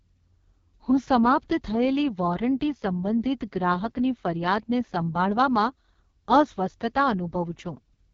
હું સમાપ્ત થયેલી વોરંટી સંબંધિત ગ્રાહકની ફરિયાદને સંભાળવામાં અસ્વસ્થતા અનુભવું છું.